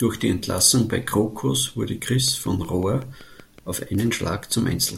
Durch die Entlassung bei Krokus wurde Chris von Rohr auf einen Schlag zum